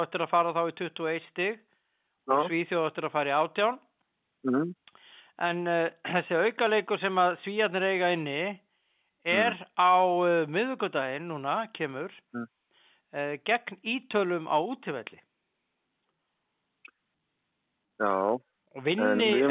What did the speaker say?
eftir að fara þá í 21 stig og Svíþjóð eftir að fara í átján mm. en uh, þessi auka leiku sem að Svíðarnir eiga inni er mm. á uh, eh, miðugöldaginn núna, kemur mm. uh, gegn ítölum á útífelli Já og vinni,